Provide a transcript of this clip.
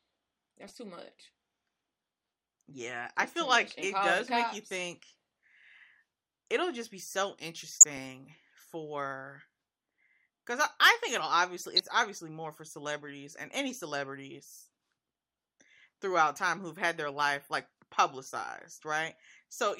that's too much. Yeah, That's I feel like it does make you think. It'll just be so interesting for because I, I think it'll obviously it's obviously more for celebrities and any celebrities throughout time who've had their life like publicized, right? So